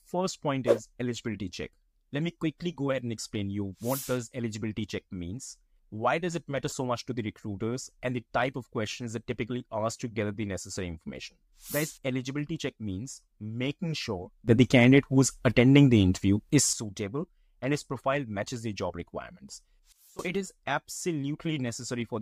first point is eligibility check. Let me quickly go ahead and explain you what does eligibility check means why does it matter so much to the recruiters and the type of questions that typically asked to gather the necessary information? Guys, eligibility check means making sure that the candidate who is attending the interview is suitable and his profile matches the job requirements. So it is absolutely necessary for